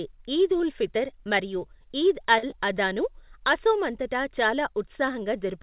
ఈద్ ఉల్ ఫితర్ మరియు ఈద్ అల్ అధా ను అసోమ్ అంతటా చాలా ఉత్సాహంగా